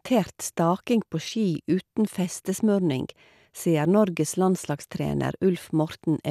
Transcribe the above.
garantert staking på ski uten festesmurning, sier Norges landslagstrener Ulf Morten